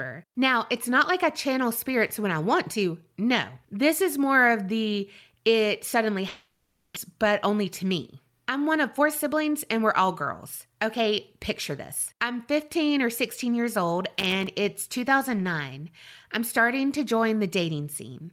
Now, it's not like I channel spirits when I want to. No. This is more of the it suddenly but only to me. I'm one of four siblings and we're all girls. Okay, picture this. I'm 15 or 16 years old and it's 2009. I'm starting to join the dating scene.